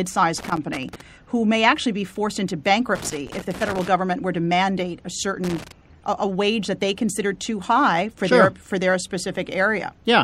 sized company who may actually be forced into bankruptcy if the federal government were to mandate a certain a, a wage that they consider too high for sure. their for their specific area. Yeah,